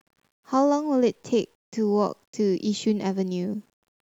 how long will it take to walk to Yishun Avenue